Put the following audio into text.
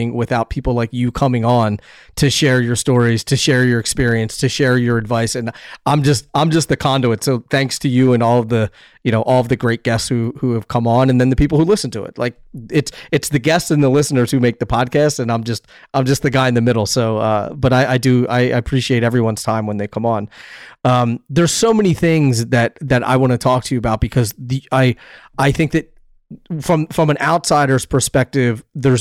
without people like you coming on to share your stories to share your experience to share your advice and I'm just I'm just the conduit so thanks to you and all of the you know all of the great guests who who have come on and then the people who listen to it like it's it's the guests and the listeners who make the podcast and i'm just i'm just the guy in the middle so uh, but i i do i appreciate everyone's time when they come on um, there's so many things that that i want to talk to you about because the i i think that from from an outsider's perspective there's